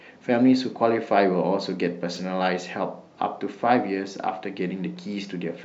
families who qualify will also get personalised help up to five years after getting the keys to their